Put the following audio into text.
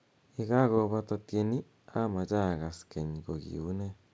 ye kakopata tieni amoche agas keny ko kiunee